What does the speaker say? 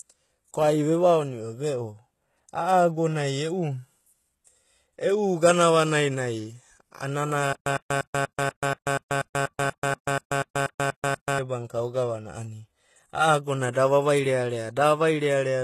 ko ai vevaono'o ve'o a'a agonai e'u e'u ganavanai nai ana nana gebana ka ogavana a'ania. A'a agona da vavai rearea, da avairearea